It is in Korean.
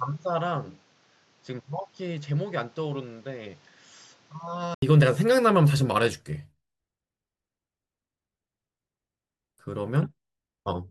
감사랑 지금 정확히 제목이 안 떠오르는데, 아, 이건 내가 생각나면 다시 말해줄게. 그러면, 어,